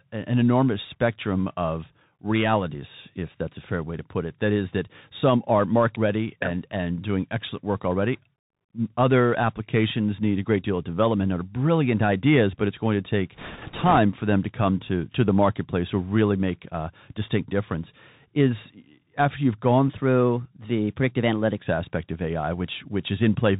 an enormous spectrum of realities, if that's a fair way to put it. That is, that some are market ready and and doing excellent work already. Other applications need a great deal of development or brilliant ideas, but it's going to take time for them to come to to the marketplace or really make a distinct difference. Is after you've gone through the predictive analytics aspect of AI, which which is in play